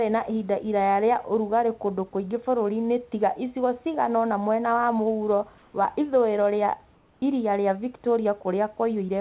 na ihinda iraya rĩa ũrugarĩ kũndũ kũingĩ bũrũri-inĩ tiga icigo cigana ũna cia mwena wa mũhuro wa ithũĩro na Iria rĩa Victoria kũrĩa kwaiyũire